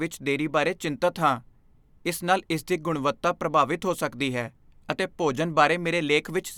ਵਿੱਚ ਦੇਰੀ ਬਾਰੇ ਚਿੰਤਤ ਹਾਂ। ਇਸ ਨਾਲ ਇਸ ਦੀ ਗੁਣਵੱਤਾ ਪ੍ਰਭਾਵਿਤ ਹੋ ਸਕਦੀ ਹੈ ਅਤੇ ਭੋਜਨ ਬਾਰੇ ਮੇਰੇ ਲੇਖ ਵਿੱਚ